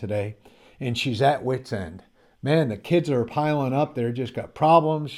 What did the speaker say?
today and she's at wits' end. Man, the kids are piling up. They're just got problems,